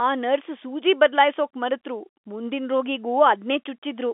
ಆ ನರ್ಸ್ ಸೂಜಿ ಬದ್ಲಾಯ್ಸೋಕ್ ಮರೆತ್ರು, ಮುಂದಿನ್ ರೋಗಿಗೂ ಅದ್ನೇ ಚುಚ್ಚಿದ್ರು.